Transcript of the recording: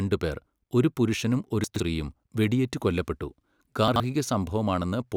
രണ്ട് പേർ, ഒരു പുരുഷനും ഒരു സ്ത്രീയും, വെടിയേറ്റ് കൊല്ലപ്പെട്ടു, ഗാർഹിക സംഭവമാണെന്ന്